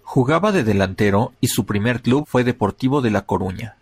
Jugaba de delantero y su primer club fue Deportivo de La Coruña.